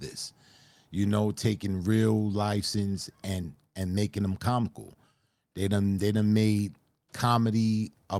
this you know, taking real life situations and and making them comical. They done they done made comedy